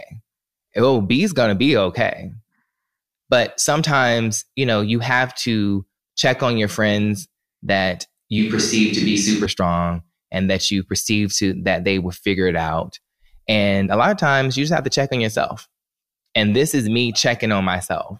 Oh, B's going to be okay. But sometimes, you know, you have to check on your friends that you perceive to be super strong and that you perceive to that they will figure it out. And a lot of times you just have to check on yourself. And this is me checking on myself.